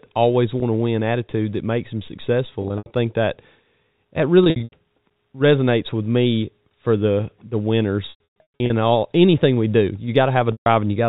always want to win attitude that makes him successful. And I think that that really resonates with me for the the winners in all anything we do. You got to have a drive and you got